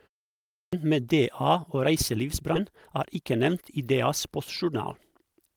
med DA og reiselivsbransjen er ikke nevnt i DAs postjournal.